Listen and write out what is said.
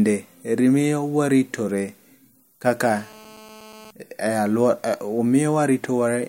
miyo waritore kaka e aluoara miyo waritore e